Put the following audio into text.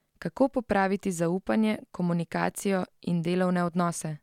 Kako popraviti zaupanje, komunikacijo in delovne odnose?